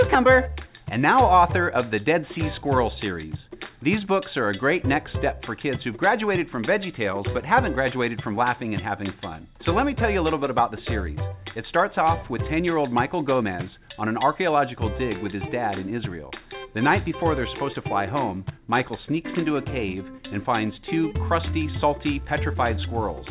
Cucumber, and now author of the Dead Sea Squirrel series. These books are a great next step for kids who've graduated from VeggieTales but haven't graduated from laughing and having fun. So let me tell you a little bit about the series. It starts off with 10-year-old Michael Gomez on an archaeological dig with his dad in Israel. The night before they're supposed to fly home, Michael sneaks into a cave and finds two crusty, salty, petrified squirrels.